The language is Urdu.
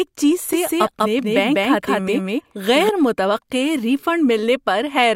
ایک چیز سے اپنے بینک کھاتے میں غیر متوقع ری فنڈ ملنے پر